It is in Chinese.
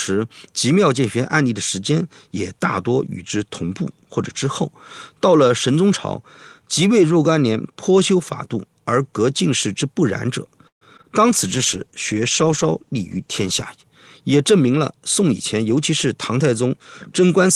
时集庙建学案例的时间，也大多与之同步或者之后。到了神宗朝，即位若干年，颇修法度，而革进士之不然者。当此之时，学稍稍立于天下矣。也证明了宋以前，尤其是唐太宗贞观